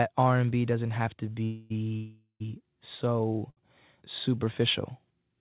R&B doesn't have to be so superficial.